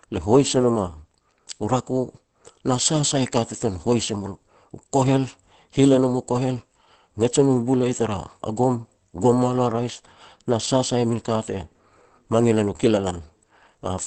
le hois e nom u rako, na sah sai a ka te ten hois e mulo. U kohel, hil e nom u kohel, ngej e nom u bulei tara gom, gom mua lo a rais, na sa sai min ka te mangil e no kilalan. A